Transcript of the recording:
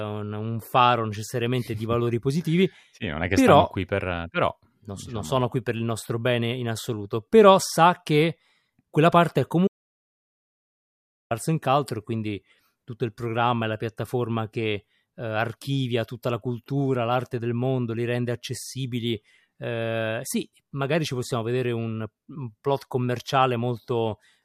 un, un, faro necessariamente di valori positivi. Sì, non è che però, qui per... Però, non, diciamo. non sono qui per il nostro bene in assoluto, però sa che quella parte è comunque Arts and Culture, quindi tutto il programma e la piattaforma che Uhm, archivia tutta la cultura, l'arte del mondo, li rende accessibili. Uhm, sì, magari ci possiamo vedere un, un plot commerciale molto